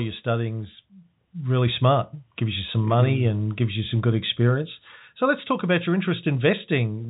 you're studying's really smart. Gives you some money mm-hmm. and gives you some good experience. So let's talk about your interest in investing,